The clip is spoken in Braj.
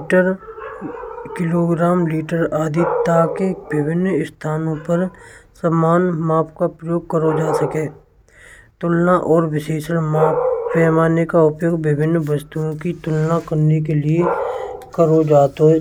मीटर किलोग्राम लीटर अधिकता के विभिन्न स्थानों पर समान माप का प्रयोग करो जा सके। तुलना और विश्लेषण का उपयोग विभिन्नवस्तुओं की तुलना करने के लिए करो जाता